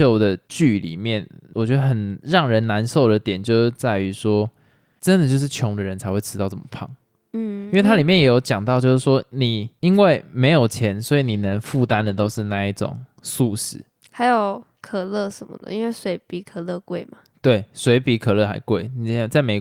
秀的剧里面，我觉得很让人难受的点，就是在于说，真的就是穷的人才会吃到这么胖，嗯，因为它里面也有讲到，就是说你因为没有钱，所以你能负担的都是那一种素食，还有可乐什么的，因为水比可乐贵嘛，对，水比可乐还贵，你在美